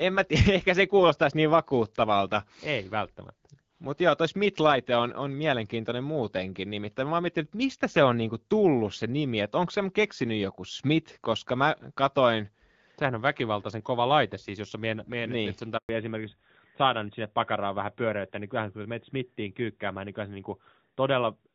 en mä tiedä, ehkä se kuulostaisi niin vakuuttavalta. Ei välttämättä. Mutta joo, toi Smith-laite on, on mielenkiintoinen muutenkin, nimittäin mä mietin, että mistä se on niinku tullut se nimi, että onko se keksinyt joku Smith, koska mä katoin... Sehän on väkivaltaisen kova laite siis, jossa meidän, meidän niin. nyt sen tarvii esimerkiksi saada nyt sinne pakaraan vähän pyöreyttä, niin kyllähän kun menet Smithiin kyykkäämään, niin kyllä se niinku todella